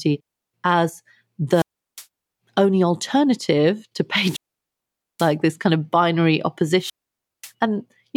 as the only alternative to like this kind of binary opposition. And, you